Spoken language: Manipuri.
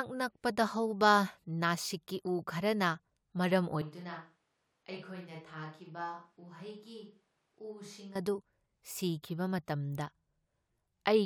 ꯅꯛꯄꯗ ꯍꯧꯕ ꯅꯥꯁꯤꯛꯀꯤ ꯎ ꯈꯔꯅ ꯃꯔꯝ ꯑꯣꯏꯗꯨꯅ ꯑꯩꯈꯣꯏꯅ ꯊꯥꯈꯤꯕ ꯎꯍꯩꯒꯤ ꯎꯁꯤꯡ ꯑꯗꯨ ꯁꯤꯈꯤꯕ ꯃꯇꯝꯗ ꯑꯩꯒꯤ